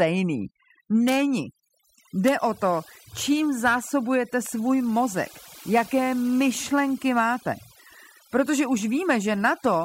stejný. Není. Jde o to, čím zásobujete svůj mozek – jaké myšlenky máte. Protože už víme, že na to,